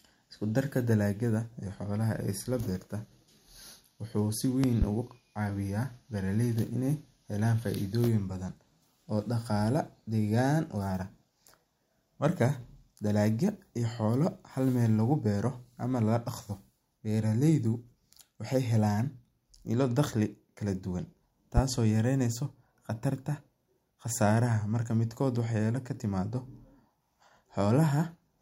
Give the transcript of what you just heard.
Iskudarka dalagyaada ee iskudarka xolaha wuxuu si weyn oga hawiya beera leyda in ee helan faidoyin badan oo daqala degan, marka dalagya iyo xola isku meel lagu beero ama laga daqdo beera leydu waxee helan kaladuwan tas oo yareyneso qasaraha, xolaha